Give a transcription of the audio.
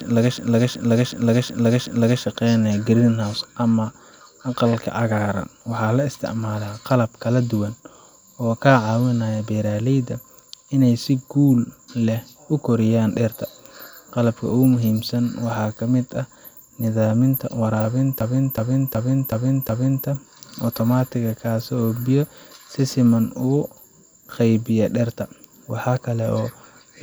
laga shaqeynayo greenhouse ama aqalka cagaaran, waxaa la isticmaalaa qalab kala duwan oo ka caawiya beeraleyda inay si guul leh u koriyaan dhirta. Qalabka ugu muhiimsan waxaa ka mid ah nidaamka waraabinta otomaatiga ah, kaas oo biyo si siman ugu qaybiya dhirta. Waxaa kale oo